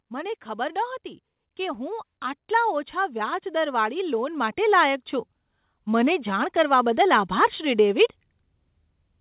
મને ખબર નહોતી કે હું આટલા ઓછા વ્યાજ દરવાળી લોન માટે લાયક છું. મને જાણ કરવા બદલ આભાર, શ્રી ડેવિડ.